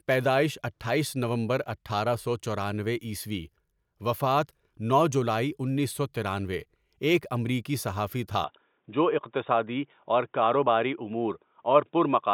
پیدائش اٹھایس نومبر اٹھارہ سو چورانوے عیسوی، وفات نو جولائی انیس سو ترانوے ایک امریکی صحافی تھا جو اقتصادی اور کاروباری اُمور اور پر مقالے